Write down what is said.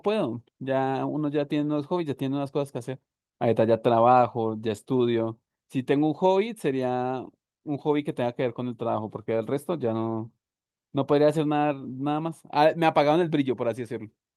puedo. Ya uno ya tiene unos hobbies, ya tiene unas cosas que hacer. Ahorita ya trabajo, ya estudio. Si tengo un hobby, sería un hobby que tenga que ver con el trabajo, porque el resto ya no, no podría hacer nada, nada más. Ah, me apagaron el brillo, por así decirlo.